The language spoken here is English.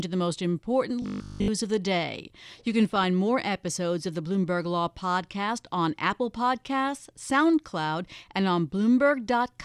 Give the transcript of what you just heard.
the most important legal news of the day. You can find more episodes of the Bloomberg Law Podcast on Apple Podcasts, SoundCloud, and on